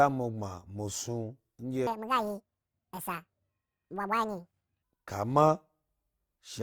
mi gbma mi snu nɗye miga yi esa bwabwa nyi kama